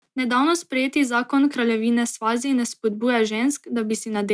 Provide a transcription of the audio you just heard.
Nedavno sprejeti zakon Kraljevine Svazi ne spodbuja žensk, da bi si